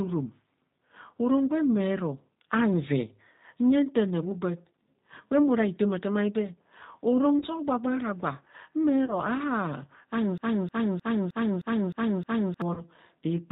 oram orom gwe mee ro aazee nyeng nta na bhobam gwem ora hitaama aibee orom soo gbagbaa ara gwa mee ro ahaa aazeebho nhon aakpana